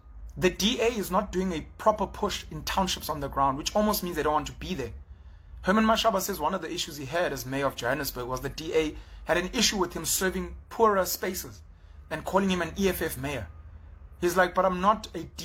The DA is not doing a proper push in townships on the ground, which almost means they don't want to be there. Herman Mashaba says one of the issues he had as mayor of Johannesburg was the DA had an issue with him serving poorer spaces and calling him an EFF mayor. He's like, but I'm not a